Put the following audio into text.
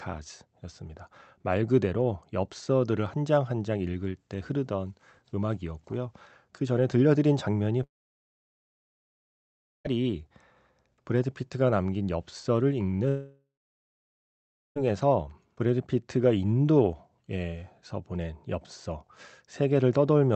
포스트카즈 였습니다. 말 그대로 엽서들을 한 장 한 장 읽을 때 흐르던 음악이었고요. 그 전에 들려드린 장면이 딸이 브래드 피트가 남긴 엽서를 읽는 중에서 브래드 피트가 인도에서 보낸 엽서 세계를 떠돌면서